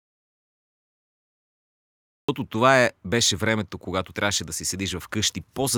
защото това е, беше времето, когато трябваше да си седиш в къщи по